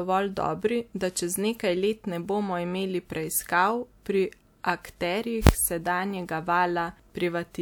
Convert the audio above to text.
dovolj dobri, da čez nekaj let ne bomo imeli preiskav pri akterjih sedanjega vala